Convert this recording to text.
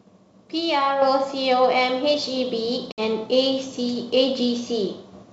P R O C O M H E B and A C A G C